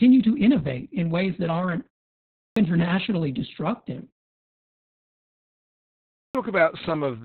continue to innovate in ways that aren't internationally destructive. talk about some of